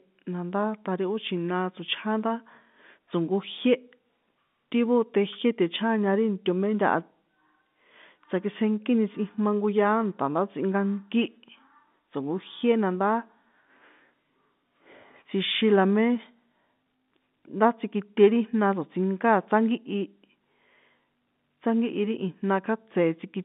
nandá, ta̱ ri ó chjina tsochján ndá tso̱nkojié, ti bóte jié techjáña ri into me ntaha tsakitsjenkíni tsꞌijma nko yaá nṭa̱ ndá tsꞌinkankí, tso̱nkojié nandá, tsjixin la mé ndá tsikite ri jna tso̱tsinka a tsánkíhi, tsánkíhi ri ijna kjátsé a